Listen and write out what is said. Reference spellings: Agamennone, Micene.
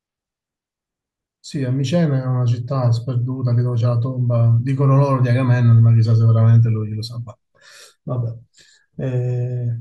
Sì, a Micena è una città sperduta, lì dove c'è la tomba, dicono loro di Agamennone, ma chissà se veramente lui lo sa. va- Vabbè. Eh,